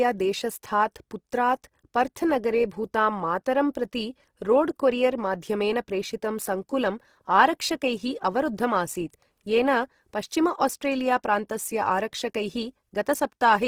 देशस्थात् पुत्रात् पर्थ् नगरे भूतां मातरं प्रति रोड् कोरियर् माध्यमेन प्रेषितं संकुलं आरक्षकैः अवरुद्धम् आसीत्, येन पश्चिम आस्ट्रेलिया प्रान्तस्य आरक्षकैः गतसप्ताहे